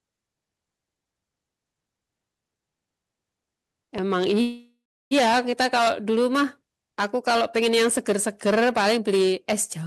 Emang iya, kita kalau dulu mah, aku kalau pengen yang seger-seger paling beli es